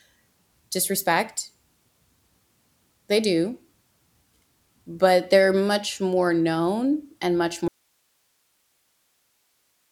disrespect. They do. But they're much more known and much more